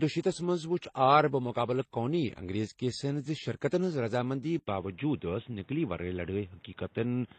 دُشیتھ منٛز وُچھ آر بمُقٲبلہٕ کونی انگریزی کیسَن زِ شرکَتَن ہٕنٛز رضامندی باوجوٗد ٲس نَکٔلۍ ورٲے لڑٲے حٔقیٖقی